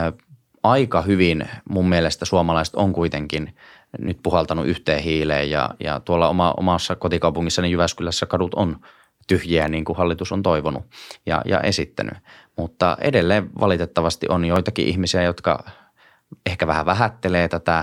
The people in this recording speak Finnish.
Aika hyvin mun mielestä suomalaiset on kuitenkin nyt puhaltanut yhteen hiileen ja, ja tuolla oma, omassa kotikaupungissani Jyväskylässä kadut on tyhjiä niin kuin hallitus on toivonut ja, ja esittänyt. Mutta edelleen valitettavasti on joitakin ihmisiä, jotka ehkä vähän vähättelee tätä